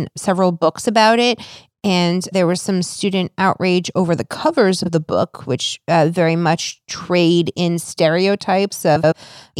several books about it and there was some student outrage over the covers of the book, which uh, very much trade in stereotypes of